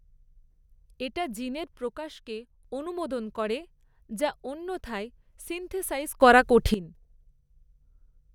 এটা জিনের প্রকাশকে অনুমোদন করে, যা অন্যথায় সিন্থেসাইজ করা কঠিন।